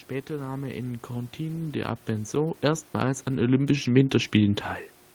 später nahm er in Cortina d’Ampezzo erstmals an Olympischen Winterspielen teil.